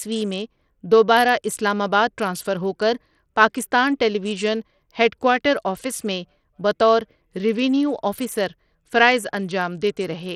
عیسوی میں دوبارہ اسلام آباد ٹرانسفر ہو کرپاکستان television head quarter office میں بطور ریونیو آفیسر فرائض انجام دیتے رہے